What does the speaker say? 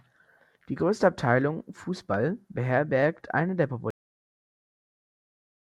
Die größte Abteilung, Fußball, beherbergt eine der populärsten